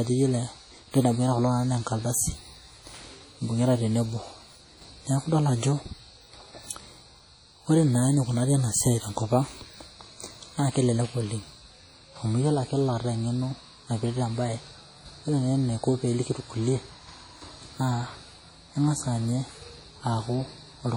enaibungita kulo tunganak naa enkardasi ibungita eltenebo neaku idol ajo ore enikunari enasia tenkopang naa kelelek oleng amu iyolo ake ollota engeno naipirta embae ore eniko peliki irkuelie naa ingasa nyee aaku